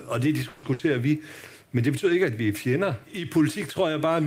og det diskuterer vi. Men det betyder ikke, at vi er fjender. I politik tror jeg bare, at